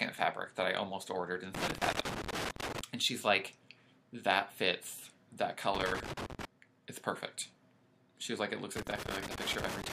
fabric that I almost ordered instead of Fathom. And she's like, that fits, that color It's perfect. She was like, it looks exactly like the picture every